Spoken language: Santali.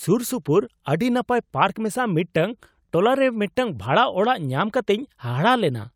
ᱥᱩᱨᱥᱩᱯᱩᱨ ᱟᱹᱰᱤ ᱱᱟᱯᱟᱭ ᱯᱟᱨᱠ ᱢᱮᱥᱟ ᱢᱤᱫᱴᱟᱝ ᱴᱚᱞᱟᱨᱮ ᱢᱤᱫᱴᱟᱝ ᱵᱷᱟᱲᱟ ᱚᱲᱟᱜ ᱧᱟᱢ ᱠᱟᱛᱤᱧ ᱦᱟᱦᱟᱲᱟᱜ ᱞᱮᱱᱟ ᱾